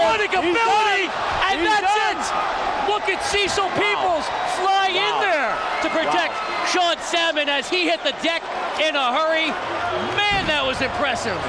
athletic ability, he's and he's that's done. it. Look at Cecil Peoples. Wow to protect wow. Sean Salmon as he hit the deck in a hurry. Man, that was impressive.